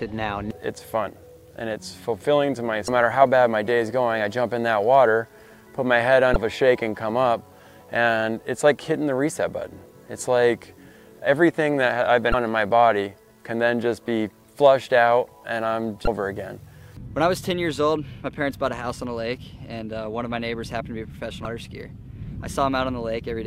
now. It's fun and it's fulfilling to my matter how bad my day is going, I jump in that water, put my head under, a shake and come up. And it's like hitting the reset button. It's like everything that I've been on in my body can then just be flushed out and I'm over again. When I was 10 years old, my parents bought a house on a lake and uh, one of my neighbors happened to be a professional water skier. I saw him out on the lake every